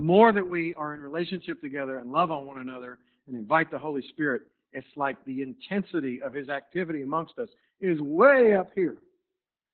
more that we are in relationship together and love on one another and invite the Holy Spirit, it's like the intensity of his activity amongst us is way up here